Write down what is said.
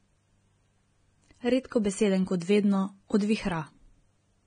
Redkobeseden kot vedno, odvihra.